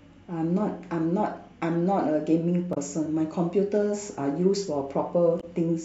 I'm not I'm not I'm not a gaming person my computers are used for proper things